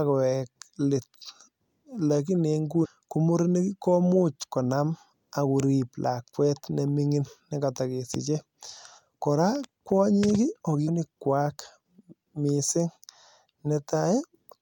akowek let. lakini inguni murenik ih komuch konam korib lakuet neming'in nekatokesiche, kora kuany'ik ih kokikowalakis boisionikuak missing, netai